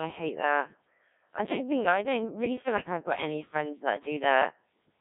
I hate that. I don't think I don't really feel like I've got any friends that do that.